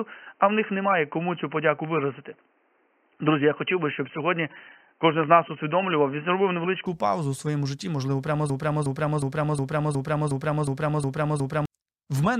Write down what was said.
а в них немає кому цю подяку виразити. Друзі, я хотів би, щоб сьогодні кожен з нас усвідомлював і зробив невеличку паузу у своєму житті, можливо, прямо В мене